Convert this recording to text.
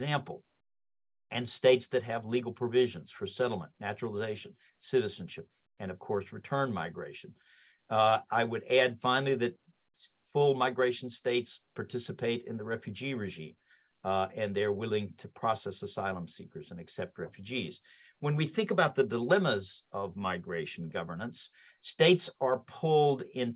example, and states that have legal provisions for settlement, naturalization, citizenship, and of course, return migration. Uh, I would add finally that full migration states participate in the refugee regime, uh, and they're willing to process asylum seekers and accept refugees. When we think about the dilemmas of migration governance, states are pulled in